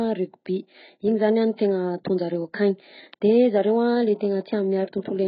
a rugby iny zany a no tena ataonjareo akany de zareo a le tena tia miaro tontolo